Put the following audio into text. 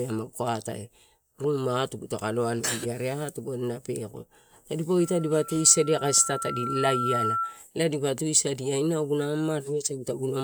magu ka atae ruma atugu takae aio alodia atugu adina peko tadipa ita tadipa tusadia. Kasi ita tadi lalaiala elae dipa tusadia ina aguna ama amalo sagu tagula